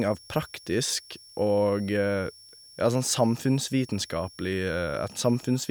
av praktisk og, ja, sånn samfunnsvitenskapelig et